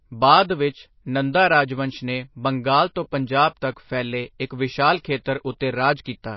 ਬਾਅਦ ਵਿੱਚ, ਨੰਦਾ ਰਾਜਵੰਸ਼ ਨੇ ਬੰਗਾਲ ਤੋਂ ਪੰਜਾਬ ਤੱਕ ਫੈਲੇ ਇੱਕ ਵਿਸ਼ਾਲ ਖੇਤਰ ਉੱਤੇ ਰਾਜ ਕੀਤਾ।